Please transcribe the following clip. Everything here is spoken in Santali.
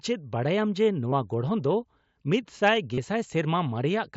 ᱪᱮᱫ ᱵᱟᱰᱟᱭᱟᱢ ᱡᱮ, ᱱᱚᱶᱟ ᱜᱚᱲᱦᱚᱱ ᱫᱚ ᱑᱐᱐᱐᱐ ᱥᱮᱨᱢᱟ ᱢᱟᱨᱮᱭᱟᱜ